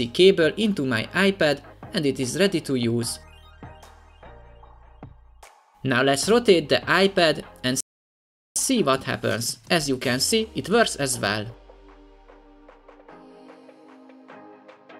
cable into my iPad and it is ready to use. Now let's rotate the iPad and see what happens. As you can see, it works as well.